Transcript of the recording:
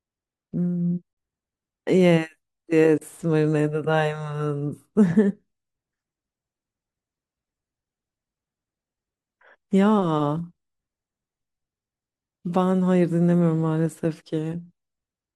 Hmm. Yes, yes, Marina and the Diamonds. Ya ben hayır dinlemiyorum maalesef ki.